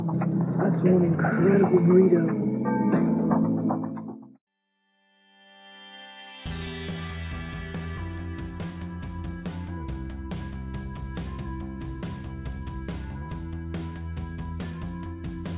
That's one incredible burrito.